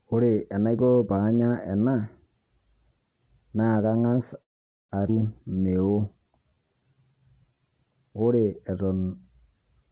Ore anaikoo paa anyaa ena naa kang'as eireshuu meoo. Ore etoon